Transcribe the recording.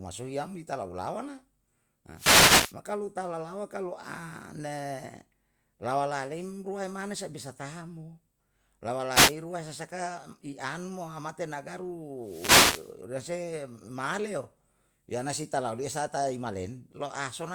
masohi yam talau lawa na, ma kalu talalawa kalu an ne lawa laleim ruai ye mane sa bisa taham mo, lawa lalei rua sasaka i an mo ama tenagaru, se male yo. Yana si talau desa ta i malen lo'a sona